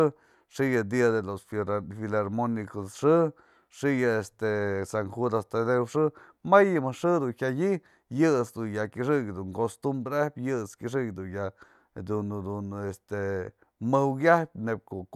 xi'i yë dia de los fila- filarmonicos xë, xi'i yë este san judas tadeo xë, mayë yë mëjk xë dun jyadyë yë ejt's dun ya'a këxëk dun costumbre a'ajpyë, yë ejt's këxëk ya'a dun dun, este majukyapë neyb ku